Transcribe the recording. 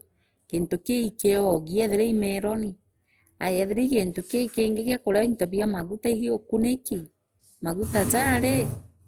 gintu kii ikiogi ethira ii melon aa ehtira ii gintu kikingi giakuria into bia maguta ibiukuniki maguta jaari